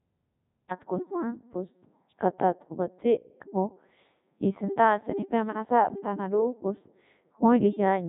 xiyil mat kunjua pus katat juy batseik kupu y si nda nipep manasap nda naru pus juy lijiañ